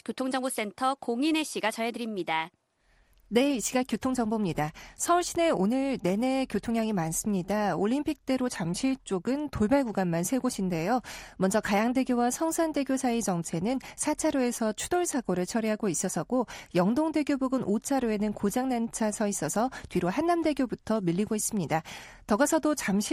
교통정보센터 공인혜 씨가 전해드립니다. 네, 이 시각 교통정보입니다. 서울 시내 오늘 내내 교통량이 많습니다. 올림픽대로 잠실 쪽은 돌발 구간만 세 곳인데요. 먼저 가양대교와 성산대교 사이 정체는 4차로에서 추돌사고를 처리하고 있어서고 영동대교 부근 5차로에는 고장난 차 서 있어서 뒤로 한남대교부터 밀리고 있습니다. 더 가서도 잠실